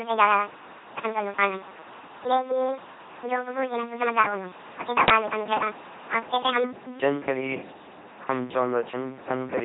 द्वी जानवर पसंद ची बिल्ली भी पसंद ची अर कुत्ता भी पसंद ची पर ब्वलन की कुत्ता ज़्यादा पालन भोत अछू वन ऊ इंसानूते भोत फैथ्फुल माना जांदा उते हम ज्वे ब्वोल दया ऊ कन बिल्ली ता हमारी घोर मू ही रन अर कुत्ता ता हमारी भैर भी रखवाली कन जंगल मा भी रखवाली कण अर खेतू मा भी